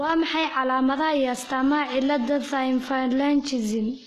Waa maxay calaamadaha iyo astaamaha cilada Thai symphalangism ?